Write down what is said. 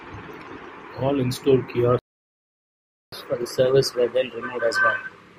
All in-store kiosks for the service were then removed as well.